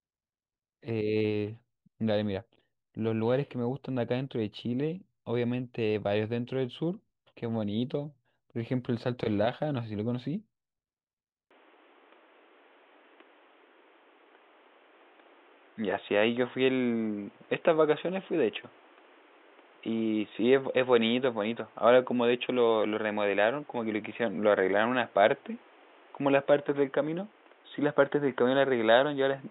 Eh, dale, mira. Los lugares que me gustan de acá dentro de Chile, obviamente varios dentro del sur, que es bonito. Por ejemplo, el Salto del Laja, no sé si lo conocí. Y así ahí yo fui el... Estas vacaciones fui, de hecho. Y sí, es, es bonito, es bonito. Ahora como de hecho lo, lo remodelaron, como que lo quisieron, lo arreglaron unas partes, como las partes del camino. Sí, las partes del camino las arreglaron y ahora es-